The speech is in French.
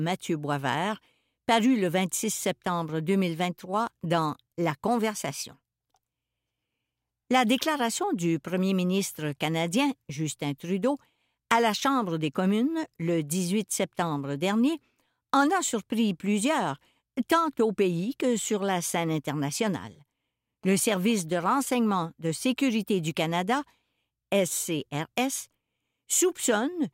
Mathieu Boisvert paru le 26 septembre 2023 dans La Conversation. La déclaration du premier ministre canadien Justin Trudeau à la Chambre des communes le 18 septembre dernier en a surpris plusieurs, tant au pays que sur la scène internationale. Le service de renseignement de sécurité du Canada, SCRS, soupçonne